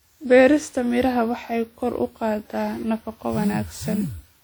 Beerista miraha waxay kor u qaadaa nafaqo wanaagsan.